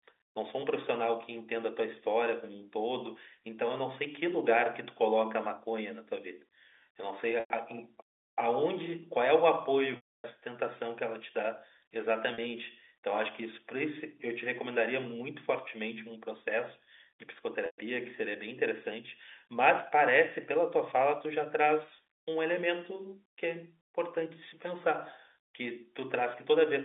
não sou um profissional que entenda a tua história como um todo, então eu não sei que lugar que tu coloca a maconha na tua vida. Eu não sei a- em- aonde, qual é o apoio, sustentação que ela te dá exatamente. Então acho que isso, por isso eu te recomendaria muito fortemente um processo de psicoterapia, que seria bem interessante, mas parece pela tua fala tu já traz um elemento que é importante se pensar que tu traz que toda vez